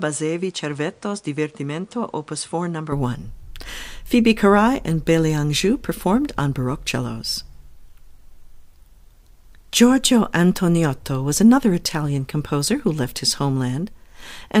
Basevi Cervetto's Divertimento, opus 4, number 1. Phoebe Carrai and Beiliang Zhu performed on Baroque cellos. Giorgio Antoniotto was another Italian composer who left his homeland.